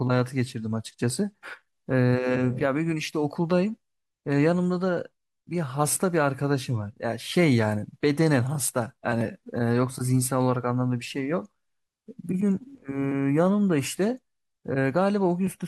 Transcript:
hayatı geçirdim açıkçası. Ee, ya bir gün işte okuldayım. Ee, yanımda da bir hasta bir arkadaşım var. Ya şey yani bedenen hasta. Yani e, yoksa zihinsel olarak anlamda bir şey yok. Bir gün e, yanımda işte e, galiba o gün işte